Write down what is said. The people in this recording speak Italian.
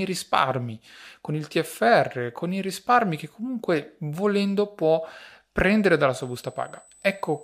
i risparmi, con il TFR, con i risparmi che comunque volendo può prendere dalla sua busta paga. Ecco,